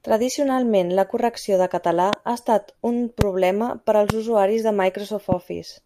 Tradicionalment la correcció de català ha estat un problema per als usuaris de Microsoft Office.